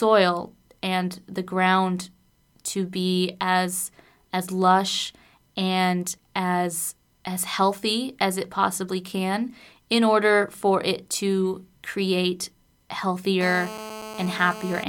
soil and the ground to be as as lush and as as healthy as it possibly can in order for it to create healthier and happier